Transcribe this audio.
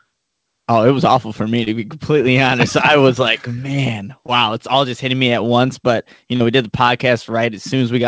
Oh, it was awful for me to be completely honest. I was like, man, wow, it's all just hitting me at once. But you know, we did the podcast right as soon as we got